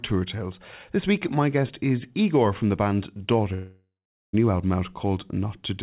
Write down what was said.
Tour Tales. This week, my guest is Igor from the band Daughter, new album out called Not to